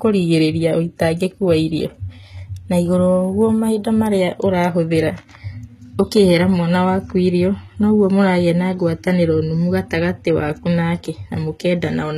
ũkũrigĩrĩria wĩitangĩku wa irio. Na igũrũ wa ũguo mahinda marĩa ũrahũthĩra ũkĩhera mwana waku irio noguo mũragĩa na ngwatanĩro nũmu gatagatĩ gaku nake na mũkendana o